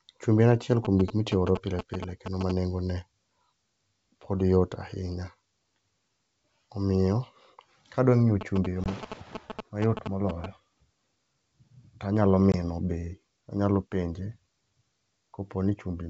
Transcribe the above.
Chumbi en achiel kuom gik mitiyogo pile pile kendo nengone pod yot ahinya. Omiyo kadwa ng'iewo chumbino eyo mayot moloyo, tanyalo mino bei anyalo penje kopo ni chumbino